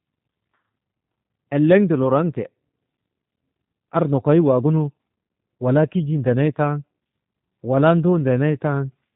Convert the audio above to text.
eleŋde arnokoy waagunu walaa kijii ndeney tan, walaa nduu ndeney tan,